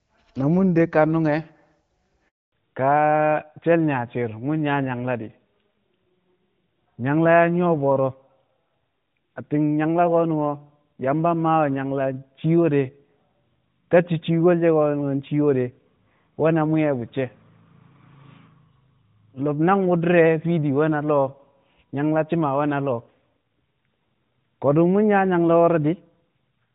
Na mu̱ de ka nu̱nge̱ ka she̱l nyaa shi̱i̱r mu̱ nyaa nyangla di̱ nyangla yang nyu̱wo̱ bo̱o̱ro̱, atti̱n nyangla ko̱nu̱n Yamba mmaa we̱ nyangla nci̱i̱ we̱ de̱ ntacci̱ ci̱i̱ke̱l she̱ ci̱i̱ we̱ de̱ nwe̱ na mwi̱ye̱ a bu̱cce̱ lob nang wu̱ di̱re̱ fi̱di̱ mwe̱ na lo̱ nyangla shi̱ ma mwe̱ na lo̱, ko̱du̱ mu̱ nyaa nyangla wo̱ro̱ di̱